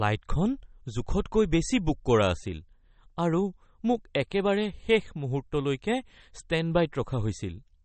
ফ্লাইটখন জোখতকৈ বেছি বুক কৰা আছিল আৰু মোক একেবাৰে শেষ মুহূৰ্তলৈকে ষ্টেণ্ডবাইত ৰখা হৈছিল